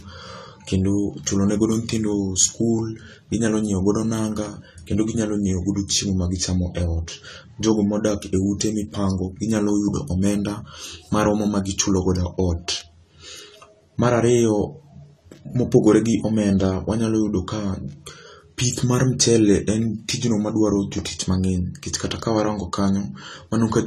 kendo chulo ne godo nyithindo skul, ginyalo nyiew godo nanga kendo ginyalo nyiew godo chiemo ma gichamo e ot. Jogo modak e ute mipango, ginyalo yudo omenda maromo ma gichulo godo ot. Mar ariyo, mopogore gi omenda, wanyalo yudo ka, pith mar mchele en tijno madwaro jotich mang'eny nikech kata kawarango kanyo, waneno ka